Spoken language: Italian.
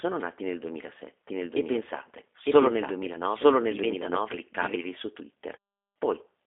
sono nati nel 2007 e pensate, solo nel 2009 diventano cliccabili su Twitter. Poi,